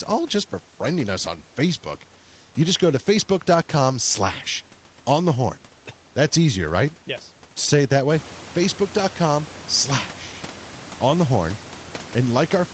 all just for friending us on Facebook. You just go to facebook.com slash on the horn. That's easier, right? Yes. Say it that way facebook.com slash on the horn and like our